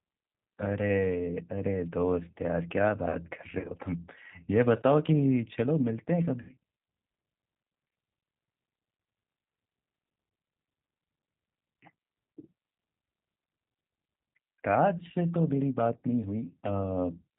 अरे अरे दोस्त यार क्या बात कर रहे हो तुम ये बताओ कि चलो मिलते हैं कभी राज से तो मेरी बात नहीं हुई आ,